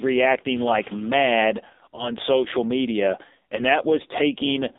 reacting like mad on social media, and that was taking